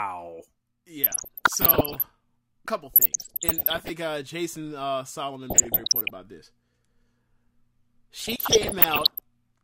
Yeah. So, a couple things. And I think uh, Jason uh, Solomon made a great point about this. She came out